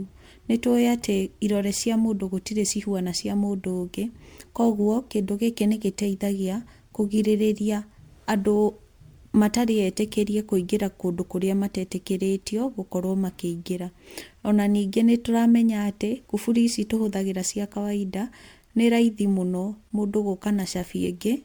Nĩtũĩ atĩ ĩrore cia mũndũ gũtirĩ cihũana cia mũndũ ũngĩ kwa ũguo kĩndũ gĩkĩ nĩgĩteithagia kũgirĩrĩria andũ matarĩ etĩkĩrie kũingĩra kũndũ kũrĩa matetĩkĩrĩtio gũkorwo makĩingĩra ona ningĩ nĩtũramenya atĩ kuburi ici tũhũthagĩra cia kawaida nĩ raithi mũno mũndũ gũka na cabi ĩngĩ